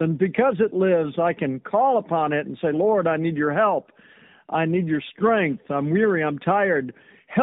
And because it lives, I can call upon it and say, Lord, I need your help. I need your strength. I'm weary. I'm tired. Help